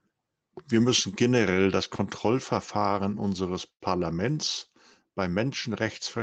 Wir müssen generell das Kontrollverfahren unseres Parlaments bei Menschenrechtsverstößen